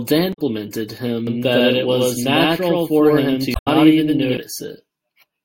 Belldandy complimented him that it was natural for him to not even notice it.